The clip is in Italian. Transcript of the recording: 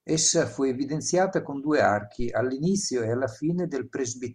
Essa fu evidenziata con due archi all'inizio e alla fine del